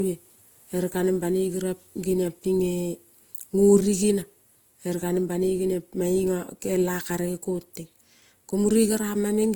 Ere kaneng banoi gerap geniong pinge ngo rigina. Ere kaneng banoi mange ima kela karege kong teng, ko mure gerana meng